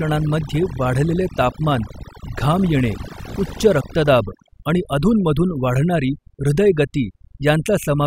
लक्षणांमध्ये वाढलेले तापमान, घाम येणे, उच्च रक्तदाब आणि अधूनमधून वाढणारी हृदय गती यांचा समावेश